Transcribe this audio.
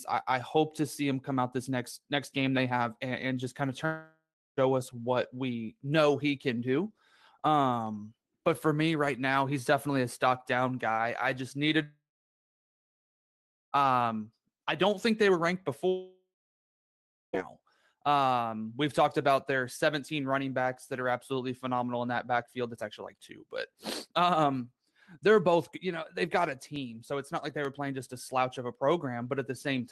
I, I hope to see him come out this next next game they have and, and, just kind of turn show us what we know he can do. Um, but for me right now, he's definitely a stock down guy. I just needed Um, I don't think they were ranked before now. Um, we've talked about their 17 running backs that are absolutely phenomenal in that backfield. It's actually like two, but um, they're both, you know, they've got a team. So it's not like they were playing just a slouch of a program, but at the same